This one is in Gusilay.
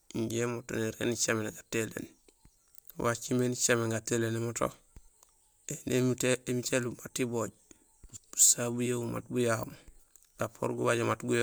injé émoto nirégé nicaméné gatéyléén. Wacimé nicaméén gatéyléén émoto; éni émiit élub, mat ibooj; busaha buyahul mat buyahoom; gapoor gubajo mat